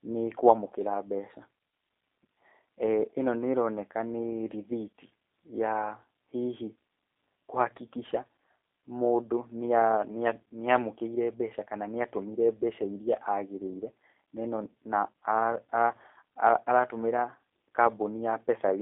nĩ kamũkĩra mbeca. Ĩno nĩĩroneka nĩ rĩthiti ya hihi kũ- hakikisha mũndũ nĩamũkĩire mbeca, kana nĩatũmire mbeca iria agĩrĩire, na ĩno na aratũmĩra kambũni ya Pesalink,